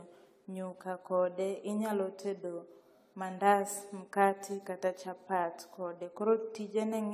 nyuka kode. Inyalo tedo mands, mkati kata chapa kode. Koro tijene